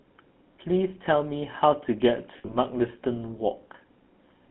please tell me how to get to Mugliston Walk